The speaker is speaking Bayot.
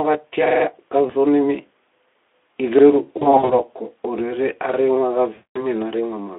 ahaŋunuġatia kazunimi. Íɭeruooloko. Órere arĩwaġazunimi narĩwa